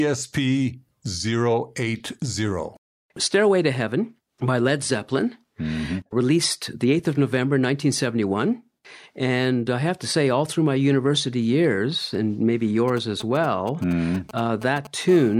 TSP 080. Stairway to Heaven by Led Zeppelin, mm-hmm. released the 8th of November, 1971. And I have to say, all through my university years, and maybe yours as well, mm. uh, that tune